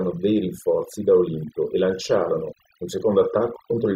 dei rinforzi da Olinto, e lanciarono un secondo attacco contro gli